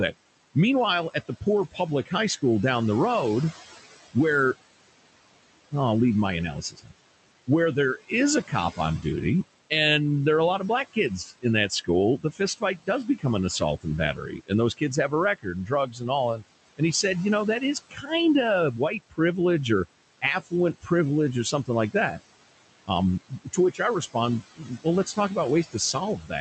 that. Meanwhile, at the poor public high school down the road, where, oh, I'll leave my analysis out, where there is a cop on duty and there are a lot of black kids in that school, the fistfight does become an assault and battery, and those kids have a record and drugs and all. And and he said, you know, that is kind of white privilege or affluent privilege or something like that. Um, to which I respond, well, let's talk about ways to solve that